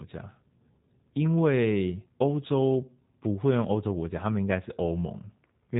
家，因为欧洲不会用欧洲国家，他们应该是欧盟，因为